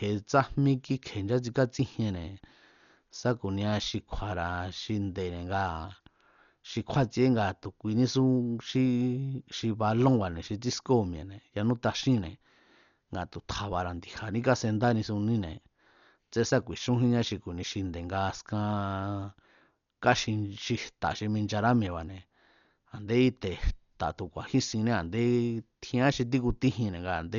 tsajmí kíkje̱e nchátsikatsíjienne̱ sá ku̱nia xi kju̱a̱ra̱ xi nde̱ne̱ ngaa̱ xi kjúátsieé ngaa̱ tu̱ kuinisu xí xi balónba̱ne̱ xi tsískóo̱ mi̱e̱ne̱ yanú taxínne̱ ngaa̱ tu̱ tja̱ba̱ra̱ ndi̱ja̱ní kásendánisuníne̱ tsensá ku̱i̱xúnjínña xi ku̱ni xinde̱ nga askan kaxín xi jta̱ xi minchará mi̱e̱ba̱ne̱ a̱nde íte̱ tu̱jta̱ tu̱ ku̱a̱jínsínnée̱ a̱ndé tjira xi tíkutíjinne̱ a̱nda a̱nde,